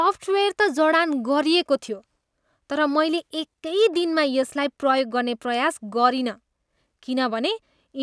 software त जडान गरिएको थियो तर मैले एकै दिनभित्र यसलाई प्रयोग गर्ने प्रयास गरिनँ किनभने